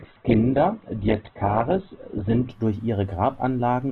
Kinder Djedkares sind durch ihre Grabanlagen